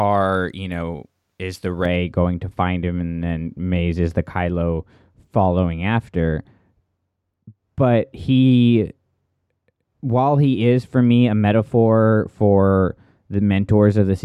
Karr, you know, is the Rey going to find him, and then Maize is the Kylo following after. But he, while he is for me a metaphor for the mentors of the